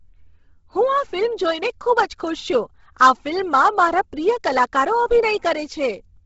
હું આ ફિલ્મ જોઈને ખૂબ જ ખુશ છું. આ ફિલ્મમાં મારા પ્રિય કલાકારો અભિનય કરે છે.